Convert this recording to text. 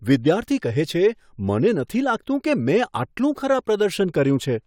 વિદ્યાર્થી કહે છે, મને નથી લાગતું કે મેં આટલું ખરાબ પ્રદર્શન કર્યું છે.